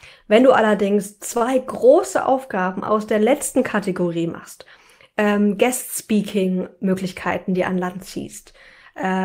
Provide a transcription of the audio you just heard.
Wenn du allerdings zwei große Aufgaben aus der letzten Kategorie machst, ähm, Guest-Speaking-Möglichkeiten, die an Land ziehst, äh,